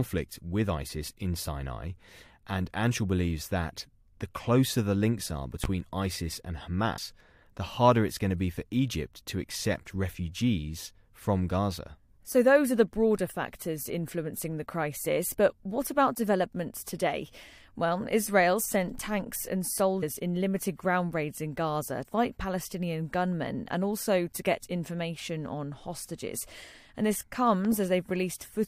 conflict with ISIS in Sinai, and Anshel believes that the closer the links are between ISIS and Hamas, the harder it's going to be for Egypt to accept refugees from Gaza. So, those are the broader factors influencing the crisis, but what about developments today? Well, Israel sent tanks and soldiers in limited ground raids in Gaza fight Palestinian gunmen and also to get information on hostages. And this comes as they've released